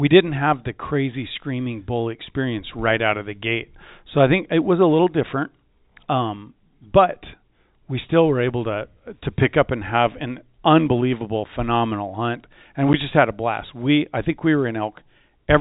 we didn't have the crazy screaming bull experience right out of the gate. So I think it was a little different, um, but we still were able to to pick up and have an unbelievable, phenomenal hunt, and we just had a blast. We I think we were in elk